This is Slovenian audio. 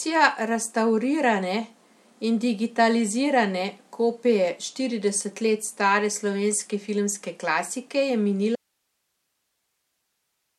restavrirane in digitalizirane kopije štirideset let stare slovenske filmske klasike je minila